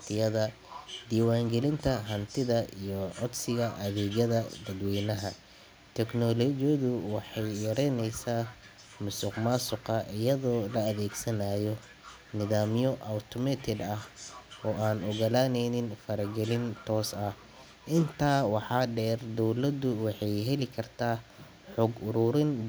shatiyada, diiwaangelinta hantida iyo codsiga adeegyada dadweynaha. Teknoolojiyaddu waxay yareyneysaa musuqmaasuqa, iyadoo la adeegsanayo nidaamyo automated ah oo aan oggolaanin faragelin toos ah. Intaa waxaa dheer, dowladdu waxay heli kartaa xog ururin